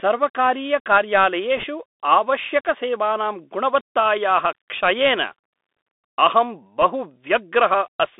सर्वकारीयकार्यालयेषु आवश्यकसेवानां गुणवत्तायाः क्षयेन अहं बहु व्यग्रः अस्मि।